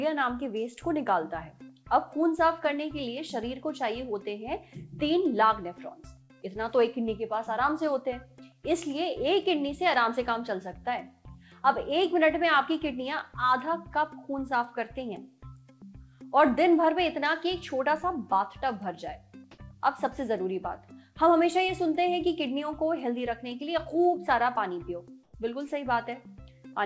नाम के वेस्ट को निकालता है अब खून साफ करने के लिए शरीर को चाहिए होते हैं तीन लाख नेफ्रॉन्स इतना तो एक किडनी के पास आराम से होते हैं इसलिए एक किडनी से आराम से काम चल सकता है अब एक मिनट में आपकी किडनियां आधा कप खून साफ करती हैं और दिन भर में इतना कि एक छोटा सा बाथटब भर जाए अब सबसे ज़रूरी बात हम हमेशा ये सुनते हैं कि किडनियों को हेल्दी रखने के लिए खूब सारा पानी पियो बिल्कुल सही बात है पानी